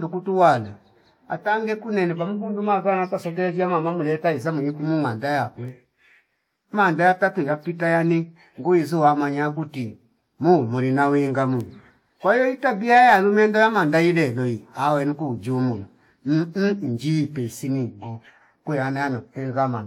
ndugutu wala atange kunene panuku nduma afa nata soke vyamama muleta isamu ikumu muwandaya akwe umandaya tati wapita yane ngiuzi wamanya kuti muu muli nawe ngamu, kwaele itabia yalume ndamanda ile iloi awe nuku jumula mhh mjipe simi imbaka kuya neano mkizama